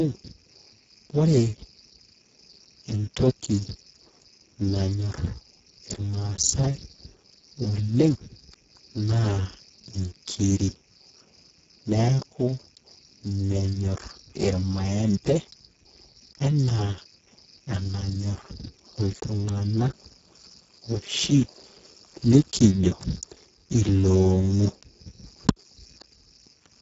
ore entoki nanyor irmaasae oleng naa inkiri neaku menyor irmaembe anaa enanyor iltunganak oshi likijo iloongu.